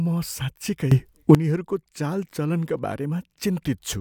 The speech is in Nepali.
म साँच्चिकै उनीहरूको चालचलनका बारेमा चिन्तित छु।